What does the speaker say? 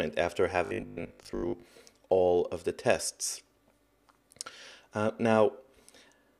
after having been through all of the tests. Uh, now,